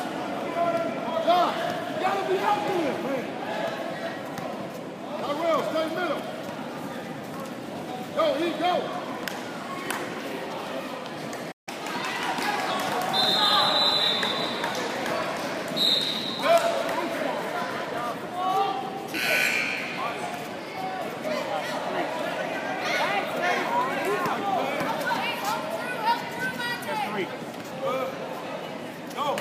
Tyrell, Go, go. Thank you.